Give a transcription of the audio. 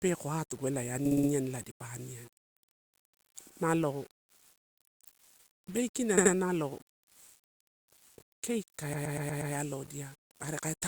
peko atugu elaia aniani elae dipa aniani. Nalo baking nalo cake ka alodia are ka